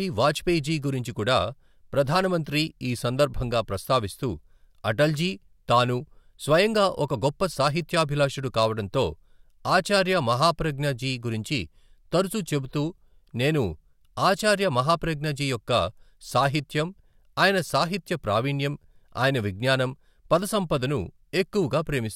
వాజ్పేయిజీ గురించి కూడా ప్రధానమంత్రి ఈ సందర్భంగా ప్రస్తావిస్తూ, అటల్ జీ తాను స్వయంగా ఒక గొప్ప సాహిత్యాభిలాషుడు కావడంతో, ఆచార్య మహాప్రజ్ఞ జీ గురించి తరచు చెబుతూ నేను ఆచార్య మహాప్రజ్ఞ జీ యొక్క సాహిత్యం, ఆయన సాహిత్య ప్రావీణ్యం, ఆయన విజ్ఞానం, పద సంపదను ఎక్కువగా ప్రేమిస్తాను.